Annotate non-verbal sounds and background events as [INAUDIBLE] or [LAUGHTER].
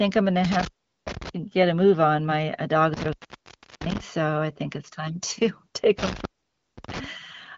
think I'm gonna get a move on. My uh, dogs so I think it's time to [LAUGHS] take